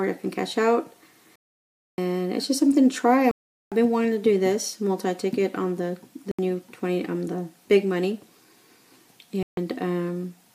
I can cash out. And it's just something to try. I been wanting to do this multi-ticket on the the new 20 um the big money. And um